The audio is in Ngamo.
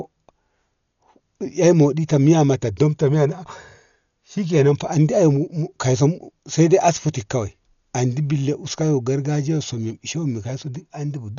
eh moɗi ta miya ma ta dot ta miya shikenan fa andi au kauson sai dai asibiti kawai andi billa uska yo gargajiya so mi